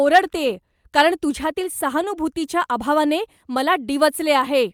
ओरडतेय कारण तुझ्यातील सहानुभूतीच्या अभावाने मला डिवचले आहे.